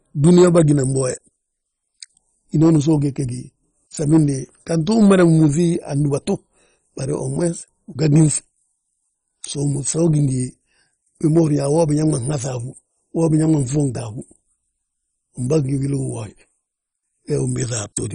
dúniyaa bâginan bo we, hinooni so ugegegi samindi, gantu ummada múŧi andúbatu, bari homoyes, uga gínŧ. So ugí ngi yaa wo biñaŋ ma nhaŧa a hú, wo biñaŋ ma nfuuŋte a hú, wi baa ggí wili uwooye, we mbiiŧa a btooti